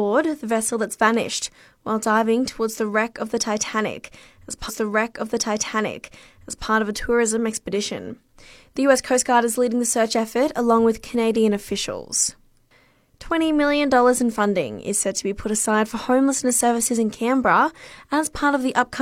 board the vessel that's vanished while diving towards the wreck of the Titanic as part of a tourism expedition. The US Coast Guard is leading the search effort along with Canadian officials. $20 million in funding is said to be put aside for homelessness services in Canberra as part of the upcoming